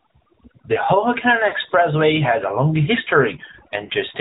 The Hohokam Expressway has a long history and